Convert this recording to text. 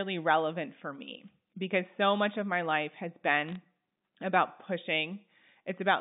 really relevant for me because so much of my life has been about pushing. It's about